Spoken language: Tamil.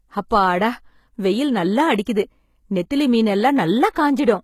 அப்பாடா ,வெயில் நல்லா அடிக்குது , நெத்திலி மீன் எல்லாம் நல்லா காஞ்சிடும்.